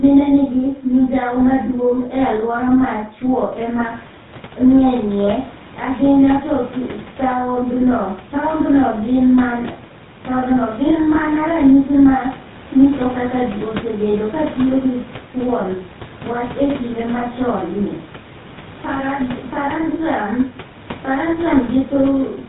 mine nigi migawo maduong' e alwora ma chwo ema ng'enyie ahinya e taondno, gin mana ranyisi ma nyiso kaka ji osebedo ka tiyo gi thuon wach e kinde machon ni: 'Parandzem gi